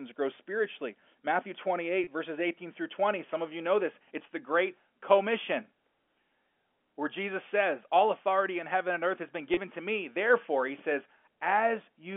grow spiritually. Matthew 28, verses 18 through 20, some of you know this, it's the great commission where Jesus says, All authority in heaven and earth has been given to me. Therefore, he says, As